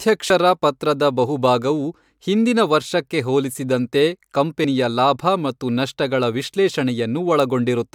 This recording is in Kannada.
ಅಧ್ಯಕ್ಷರ ಪತ್ರದ ಬಹುಭಾಗವು ಹಿಂದಿನ ವರ್ಷಕ್ಕೆ ಹೋಲಿಸಿದಂತೆ ಕಂಪನಿಯ ಲಾಭ ಮತ್ತು ನಷ್ಟಗಳ ವಿಶ್ಲೇಷಣೆಯನ್ನು ಒಳಗೊಂಡಿರುತ್ತದೆ.